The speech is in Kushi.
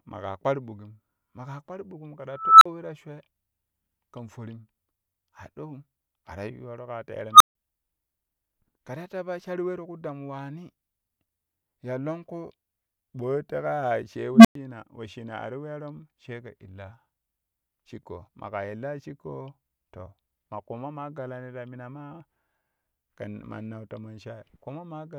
maƙa kpar ɓukim maƙa kpar ɓukim kɛ ta we ti ta shwee kɛn forin a ɗo wen a ta yooro kaa teerem kɛ ta taba shar we ti ku dam waani ya longku boo ye teƙa yaa she wesshina wesshina ti weerom sai kɛ illaa shikko maƙo illaa shikkoo to ma ƙuuma maa galani ta minama kɛn man nau fomon shaai ƙuma maa